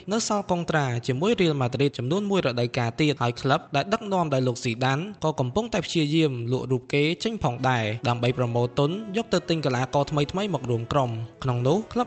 នៅសល់កុងត្រាជាមួយ Real Madrid ចំនួន1រដូវកាលទៀតហើយក្លឹបដែលដឹកនាំដោយលោក Zidane ក៏កំពុងតែព្យាយាមលក់រូបគេចេញផងដែរដើម្បីប្រមូលទុនយកទៅទិញកីឡាករថ្មីៗមករួមក្រុមក្នុងនោះក្លឹប